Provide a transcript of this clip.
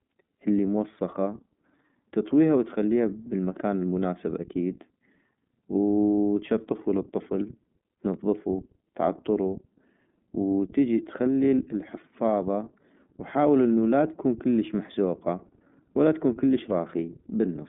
الي موصخا ، تطويها. وتخليها بالمكان المناسب اكيد - وو تشطفو للطفل ، تنظفو، تعطرو - وتجي تخلي الحفاظة ، وحاول انو لا تكون كلش محزوقة ولا تكون كلش راخيي ، بالنص